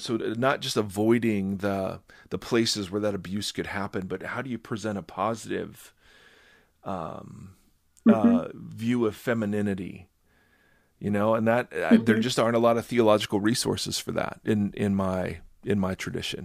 so uh, not just avoiding the the places where that abuse could happen but how do you present a positive um, mm-hmm. uh, view of femininity you know and that mm-hmm. I, there mm-hmm. just aren't a lot of theological resources for that in in my in my tradition